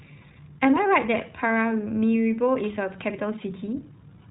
am I right that Paramaribo is a capital city